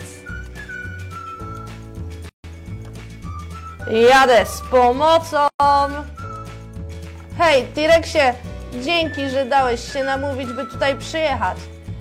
Jadę z pomocą. Hej, Tireksie, dzięki, że dałeś się namówić, by tutaj przyjechać.